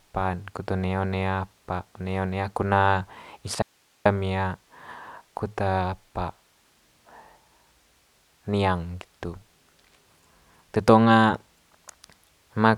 kut one one one apa one one akun instagram dami kut apa niang nggitu. Itu tong ma